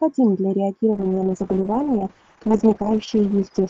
необходим для реагирования на заболевания, возникающие естественным